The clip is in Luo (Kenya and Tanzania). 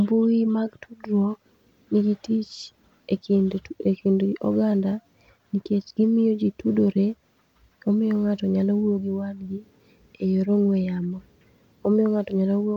Mbui mag tudruok nigi tich e kind oganda nikech gimiyo ji tudore, omiyo ng'ato nyalo wuoyo gi wadgi e yor ong'we yamo. Omiyo ng'ato nyalo wuoyo